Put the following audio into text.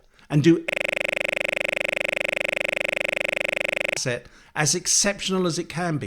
and do asset as exceptional as it can